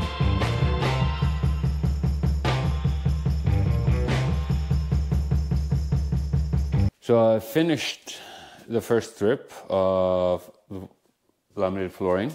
So I finished the first strip of laminated flooring.